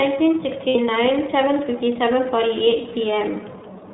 nineteen sixty nine seven fifty seven forty eight P M